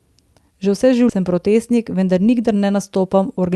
Že vse sem protestnik, vendar nikdar ne nastopam v